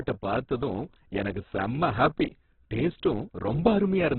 பார்த்ததும் எனக்கு செம்ம ஹாப்பி. டேஸ்டும் ரொம்ப அருமையா